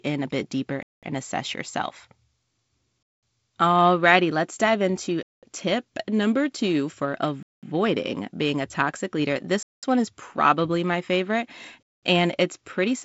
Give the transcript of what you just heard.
in a bit deeper and assess yourself. Alrighty, let's dive into tip number two for avoiding being a toxic leader. This one is probably my favorite, and it's pretty